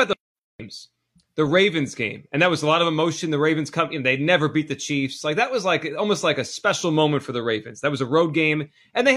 the games, the Ravens game, and that was a lot of emotion. The Ravens come, and they never beat the Chiefs. Like that was like almost like a special moment for the Ravens. That was a road game, and they